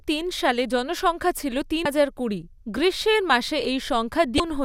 তিন সালে জনসংখ্যা ছিল তিন হাজার কুড়ি, গ্রীষ্মের মাসে এই সংখ্যা দ্বিগুণ